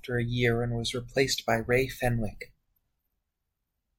a year and was replaced by Ray Fenwick.